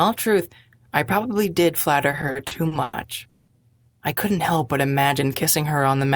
all truth, I probably did flatter her too much. I couldn't help but imagine kissing her on the